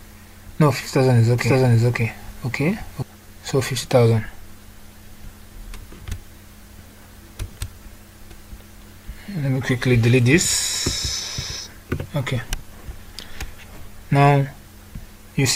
no 50,000 is okay okay so 50,000 let me quickly delete this okay now you see